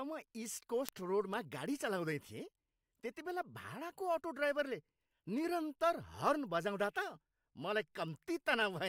म east coast रोडमा गाडी चलाउँदै थिएँ त्यतिबेला भाडाको अटो ड्राइभरले निरन्तर हर्न बजाउँदा त मलाई कम्ति तनाउ